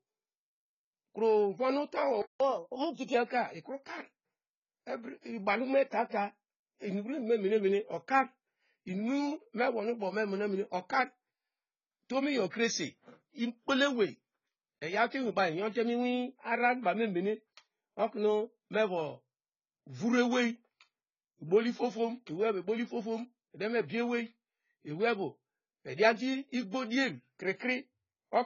kruvonu itom nwomo vom gidiyaka ukru ker bam eta eta inuwru inmenene okar inim nu even bone me meneme okar tom iyo krese ikpola ewey eyawte ba banu emene oknu me vo vura ewey ebol ifofom ewey enu ebol ifofom edava gbie owey eweivu igbo dier kri kri